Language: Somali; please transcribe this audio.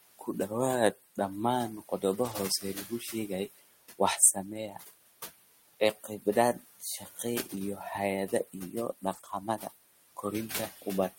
Ku dhawaad ??dhammaan qodobbada hoos lagu sheegay waxaa saameeya caqiidada shaqsiga iyo hay'adaha iyo dhaqamada korinta ubadka.